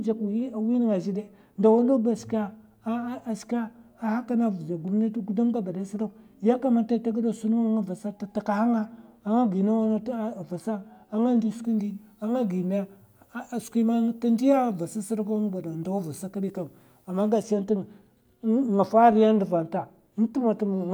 jak wi nènga zhè dè, ndawa ndaw ba shika, a shika a hakana vzi gumnati gudam gabadaya sdok, ya kamata ta gada sun nga nga vasa ta takahanga a gi nawa nawa vasa, a nga ndi skwi ndi a nga gimè, a skwi man ta ndiya sdok, a ndo ngwatsa vasa kabi kam, amma gashi nt nga fa riya ndvan ta n'tma tm nga